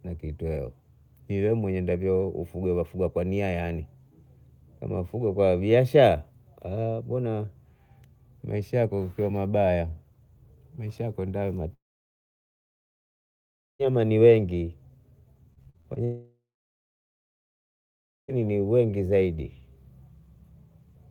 na kitoeo, ni we mwenye undavyo ufu- fugavyo kwa nia yane kama wafuga kwa biashara mbona Maisha yako yakiwa mabaya, Maisha yako ndo hayo matana wanyama ni wengi, wanyama porini ni wengi Zaidi